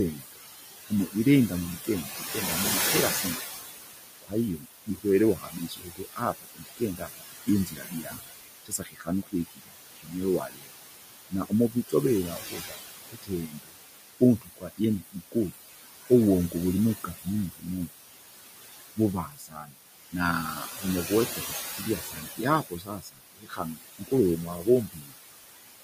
Itembo, umo jirinda mujikenda, jikenda jikenda muma kirasiku, kwahiyo jikwelewa kabisa ukutu apa pondikenda apa ukujunzira jango, syosa kikanukeki ikinyaruhareku, na umuvitsovera ukuta, itembo, untu kwajene jikule, uwungu vulimunkati mintu muli, vuva sana, na vunya vuweso wakufikiria sana. Japo sasa, ikikanu unkuruwe umwavombie,